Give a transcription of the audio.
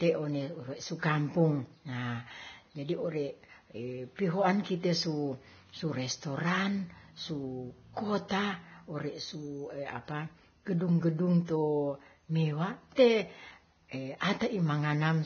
te one su kampung, jadi ore' pihoan kite su restoran, su kota, ore' su gedung-gedung to mewah te ate i manganamsu